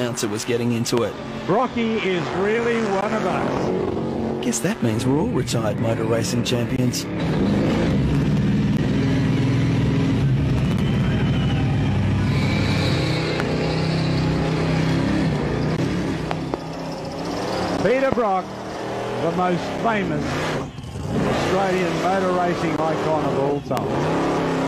announcer was getting into it. Brocky is really one of us. Guess that means we're all retired motor racing champions. Peter Brock, the most famous Australian motor racing icon of all time.